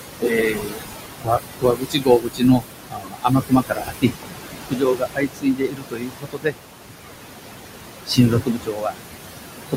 えー、桑口郷口の天熊からあて苦情が相次いでいるということで新里部長は今